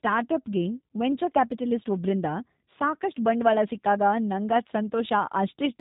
ಸ್ಟಾರ್ಟ್ಅಪ್ಗೆ venture capitalist ಒಬ್ರಿಂದ ಸಾಕಷ್ಟ್ ಬಂಡ್ವಾಳ ಸಿಕ್ಕಾಗ ನಂಗಾದ್‌ ಸಂತೋಷ ಅಷ್ಟಿಷ್ಟಲ್ಲ.